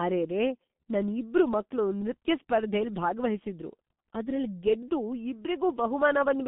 ಅರೆರೇ! ನನ್ ಇಬ್ರು ಮಕ್ಳು ನೃತ್ಯ ಸ್ಪರ್ಧೆಲ್‌ ಭಾಗ್ವಹಿಸಿದ್ರು, ಅದ್ರಲ್‌ ಗೆದ್ದು ಇಬ್ರಿಗೂ ಬಹುಮಾನ